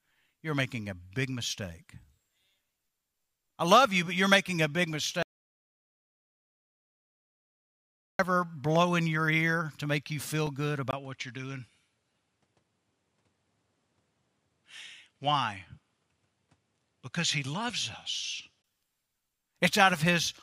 you're making a big mistake. I love you, but you're making a big mistake. never blow in your ear to make you feel good about what you're doing? Why? Because He loves us. It's out of His